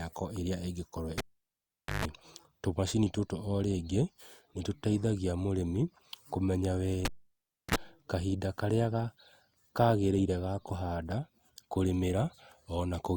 mĩako ĩrĩa ĩngĩkorwo Tũmacini tũtũ orĩngĩ nĩ tũteithagia mũrĩmi kũmenya weega kahinda karĩa kagĩrĩire ga kũhanda, kũrĩmĩra, ona